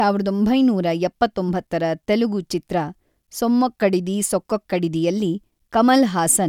ಸಾವಿರದ ಒಂಬೈನೂರ ಎಪ್ಪತ್ತೊಂಬತ್ತರ ತೆಲುಗು ಚಿತ್ರ ಸೊಮ್ಮೊಕ್ಕಡಿದಿ ಸೊಕ್ಕೊಕ್ಕಡಿದಿಯಲ್ಲಿ, ಕಮಲ್ ಹಾಸನ್